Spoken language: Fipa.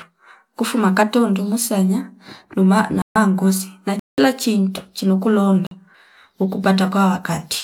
kufuma katondo musanya nduyma na mangozi nachila chintu chino kulonda uku pata kwa wakati.